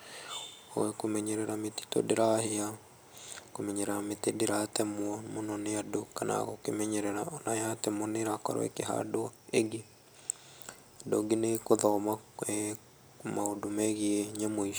kũmenyerea mĩtĩtũ ndĩrahĩa, kũmenyerera mĩtĩ ndĩratemwo mũno nĩ andũ kana gũkĩmenyerera ona yatemwo nĩrakworwo ĩkihandwo ĩngĩ. Ũndũ ũngĩ ĩnĩ gũthoma maũndũ megie nyamũ